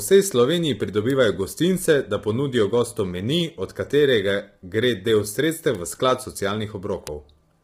vsej Sloveniji pridobivajo gostince, da ponudijo gostom meni, od katerega gre del sredstev v sklad socialnih obrokov.